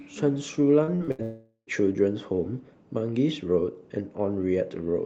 Chen Su Lan Methodist Children's Home Mangis Road and Onraet Road